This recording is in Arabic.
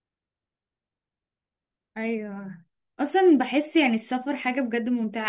ايوه اصلا بحس يعني السفر حاجة بجد ممتعة